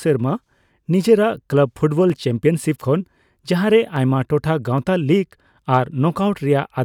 ᱥᱮᱨᱢᱟ ᱱᱤᱡᱮᱨᱟᱜ club football championship ᱠᱷᱚᱱ ᱡᱟᱦᱟᱨᱮ ᱟᱭᱢᱟ ᱴᱚᱴᱷᱟ ᱜᱟᱣᱛᱟ ᱞᱤᱠ ᱟᱨ ᱱᱚᱠᱟᱩᱴ ᱨᱮᱭᱟᱜ